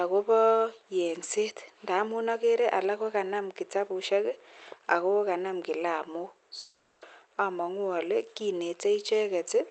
akoba yengset amu agere alak kokanam kitabut akokanam kilamok amangu ale kinete icheket